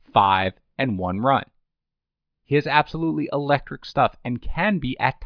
five, and 1 run. He is absolutely electric stuff and can be, at